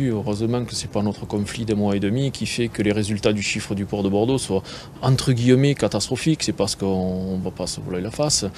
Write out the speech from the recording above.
heureusement que ce n'est pas notre conflit de mois et demi qui fait que les résultats du chiffre du port de Bordeaux soient entre guillemets catastrophiques. C'est parce qu'on ne va pas se voler la face,